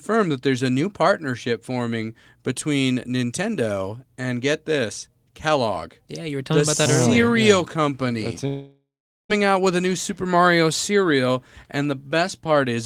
confirmed that there's a new partnership forming between Nintendo and get this, Kellogg. Yeah, you were telling about that earlier. Cereal yeah. company. That's coming out with a new Super Mario cereal, and the best part is,